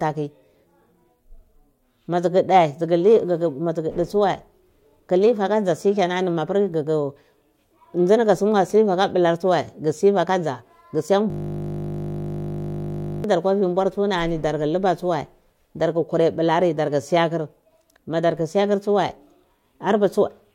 khi ma dzuku dae dza kulivi aka dza to shikenan mapir nzini ku sivi aka blar tsuwar yu bata livi aka dza gha mbubwai tudar darku luba tsawai dar tau tsurai blari madarku siyakur tsuwai